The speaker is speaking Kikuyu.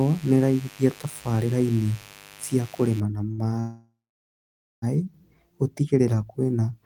nĩĩraigithia tabarĩrainĩ cĩa kũrĩma na maĩ, gũtigĩrĩra kwina